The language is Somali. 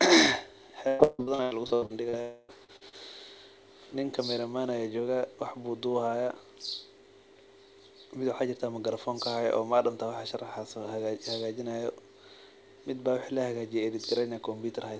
xirfada badan aya laguso bandigaya nin camera man aya joga wax aya dubi haya wi maxaa jira makarafonka hayo oo madamta wax sharxaso hagajinayo computer ayey